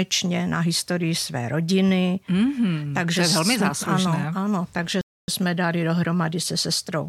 konečně na historii své rodiny. Mm-hmm, takže to je velmi záslužné. Ano, ano, takže jsme dali dohromady se sestrou